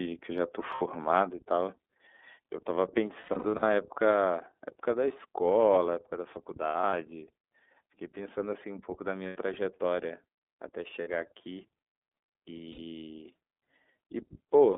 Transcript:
que, que eu já tô formado e tal. Eu tava pensando na época, época da escola, época da faculdade. Fiquei pensando assim um pouco da minha trajetória até chegar aqui. E, e pô,